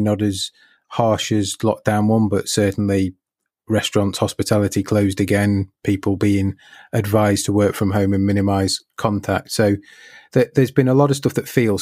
not as harsh as lockdown one, but certainly restaurants, hospitality closed again, people being advised to work from home and minimize contact. So, th- there's been a lot of stuff that feels